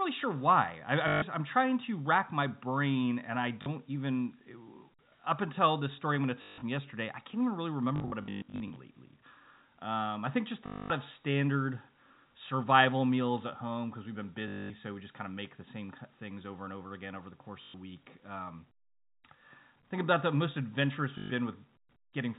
really sure why. I, I'm just I'm trying to rack my brain, and I don't even up until this story I'm going to tell from yesterday. I can't even really remember what I've been eating lately. Um, I think just a of standard survival meals at home because we've been busy, so we just kind of make the same things over and over again over the course week. Um, I think about the most adventurous been with getting